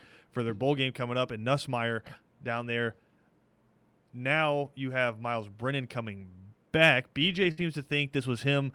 for their bowl game coming up, and Nussmeier down there. Now you have Myles Brennan coming back. BJ seems to think this was him